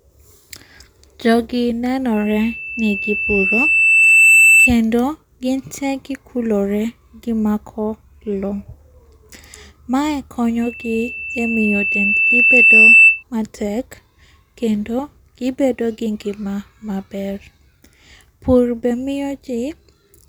Jogi nenore ni gipuro, kendo ginte gikulore gimako lo. Mae konyogi e miyo dendgi bedo matek, kendo gibedo gi ngima maber. Pur be miyo ji